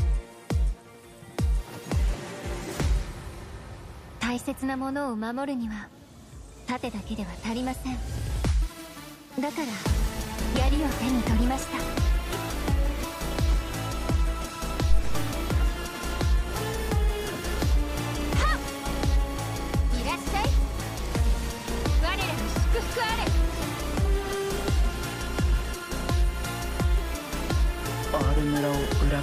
大切なものを守るには盾だけでは足りませんだから槍を手に取りました村を裏